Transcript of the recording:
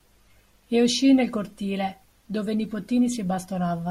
E uscì nel cortile, dove i nipotini si bastonavano: